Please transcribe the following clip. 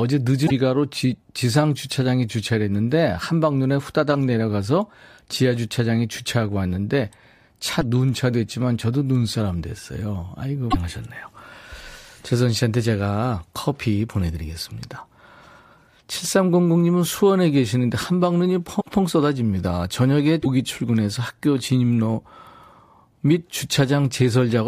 어제 늦은 귀가로 지, 상 주차장에 주차를 했는데 한방눈에 후다닥 내려가서 지하 주차장에 주차하고 왔는데 차도 눈 차 됐지만 저도 눈사람 됐어요. 아이고 고생하셨네요. 최선 씨한테 제가 커피 보내드리겠습니다. 7300님은 수원에 계시는데 한방눈이 펑펑 쏟아집니다. 저녁에 조기 출근해서 학교 진입로 및 주차장 제설